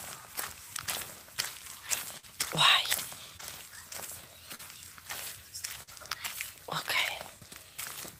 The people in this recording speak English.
Why? Okay.